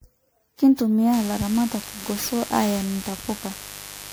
Kitumia ilaramatak irgoso aen intapuka